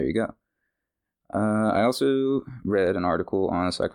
you go. Uh, I also read an article on